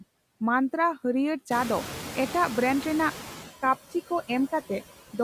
ᱢᱟᱱᱛᱨᱟ ᱦᱟᱹᱲᱭᱟᱹᱨ ᱪᱟ ᱫᱚ ᱮᱴᱟᱜ ᱵᱨᱮᱱᱰ ᱨᱮᱱᱟᱜ ᱠᱟᱹᱯᱪᱤ ᱠᱩ ᱮᱢᱠᱟᱛᱮ